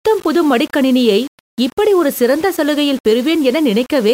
புத்தம் புது மடிக்கணினியை இப்படி ஒரு சிறந்த சலுகையில் பெறுவேன் என நினைக்கவேயில்லை.